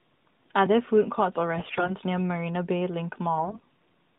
are there food courts or restaurants near Marina Bay Link Mall